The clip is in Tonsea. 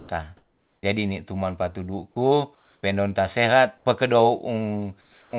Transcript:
ta. jadi ni tu man paat tudu ku pe'ndon ta sehat, pe kedo um-